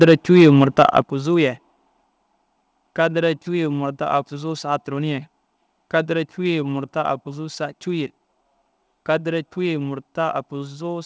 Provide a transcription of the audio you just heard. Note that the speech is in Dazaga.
cûu ye murta aguzuu ye. Kadara cûu ye murta aguzuu saa turon ye, kadara cûu ye murta aguzuu saa aguzuu ye, kadara cûu ye murta aguzuu